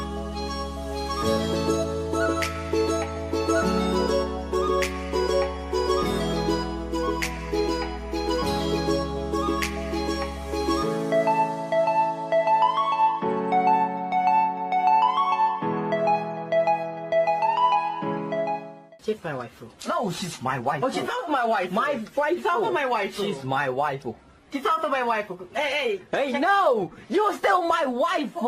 she's my wife. No, she's my wife. Oh, she's not my wife. My wife. She's also my wife. She's my wife. She's also my wife. Hey, hey. Hey, no! You're still my wife.